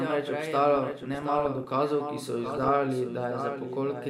prej je namreč obstajalo nemalo dokazov, ki so izdajali, da je za pokol